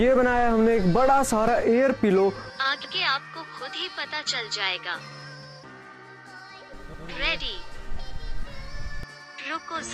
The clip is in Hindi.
ये बनाया हमने एक बड़ा सारा एयर पिलो आगे आपको खुद ही पता चल जाएगा रेडी रुको